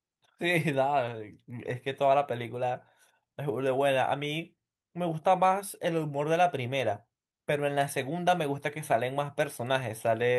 sí, nada, es que toda la película es burda de buena. A mí me gusta más el humor de la primera, pero en la segunda me gusta que salen más personajes, sale...